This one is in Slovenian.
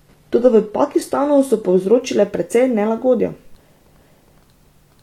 Toda v Pakistanu so povzročile precej nelagodja.